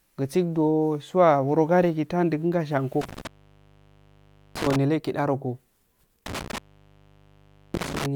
gisido suwa a woro gade gi atadu gunga shanko nte kida roko